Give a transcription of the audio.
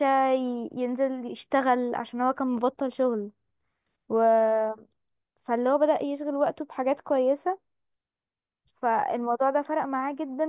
ي- ينزل يشتغل عشان هو كان مبطل شغل و فاللي هو بدأ يشغل وقته بحاجات كويسة فالموضوع ده فرق معاه جدا